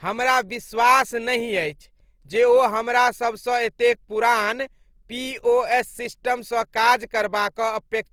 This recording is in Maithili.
हमरा विश्वास नहि अछि जे ओ हमरा सब सँ एतेक पुरान पी. ओ. एस. सिस्टमसँ काज करबा क अपेक्षा